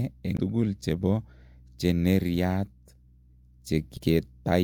eng tugul chepo cheneeryaat, che kiketay